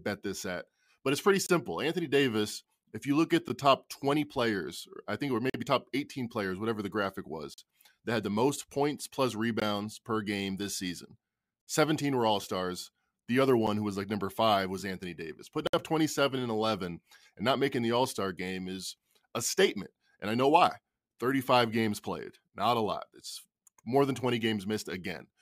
bet this at. But it's pretty simple. Anthony Davis, if you look at the top 20 players, I think or maybe top 18 players, whatever the graphic was, that had the most points plus rebounds per game this season. 17 were all-stars, the other one, who was like number five, was Anthony Davis. Putting up 27 and 11 and not making the All Star game is a statement. And I know why. 35 games played, not a lot. It's more than 20 games missed again.